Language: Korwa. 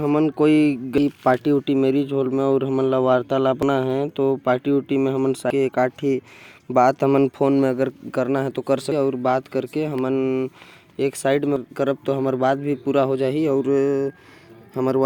पार्टी में बात शुरू करथ ही तो प्यार मोहबत से बात ही अउ उमन ला बताये के पड़ ही की हमन ऐ ऐ तैयारी करे। ही शादी बिहाह आराम